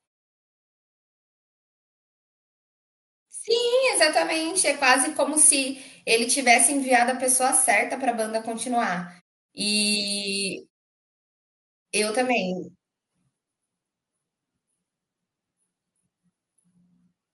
Sim, exatamente. É quase como se ele tivesse enviado a pessoa certa para a banda continuar. E Eu também.